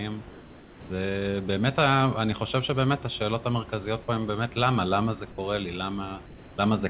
זה באמת, אני חושב שבאמת השאלות המרכזיות פה הן באמת למה, למה זה קורה לי, למה, למה זה